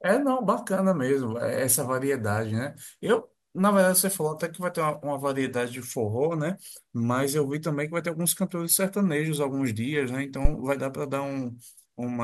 É, não, bacana mesmo, é, essa variedade, né? Eu, na verdade, você falou até que vai ter uma, uma variedade de forró, né? Mas eu vi também que vai ter alguns cantores sertanejos alguns dias, né? Então vai dar para dar um,